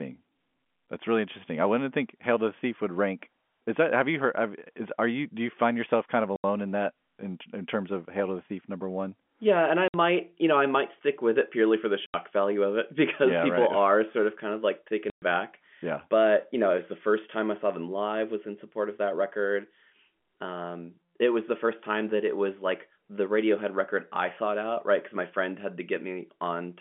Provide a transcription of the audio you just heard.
That's really interesting. I wouldn't think Hail to the Thief would rank. Is that have you heard? Have, is are you do you find yourself kind of alone in that in in terms of Hail to the Thief number one? Yeah, and I might, you know, I might stick with it purely for the shock value of it because yeah, people right. are sort of kind of like taken aback. Yeah. But, you know, it was the first time I saw them live was in support of that record. Um, it was the first time that it was like the Radiohead record I sought out, right? Because my friend had to get me on